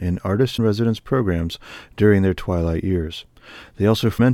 in artists residence programs during their twilight years. They also